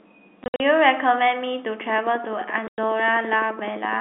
do you recommend me to travel to Andorra La Vella